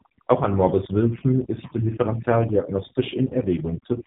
Auch ein Morbus Wilson ist differentialdiagnostisch in Erwägung zu